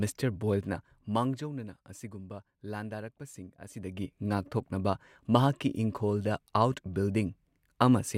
mister ꯕꯣꯏꯜꯅ ꯃꯥꯡꯖꯧꯅꯅ ꯑꯁꯤꯒꯨꯝꯕ ꯂꯥꯟꯗꯥꯔꯛꯄꯁꯤꯡ ꯑꯁꯤꯗꯒꯤ ꯉꯥꯛꯊꯣꯛꯅꯕ ꯃꯍꯥꯛꯀꯤ ꯏꯪꯈꯣꯜꯗ ꯑꯥꯎꯠꯕꯤꯜꯗꯤꯡ ꯑꯃ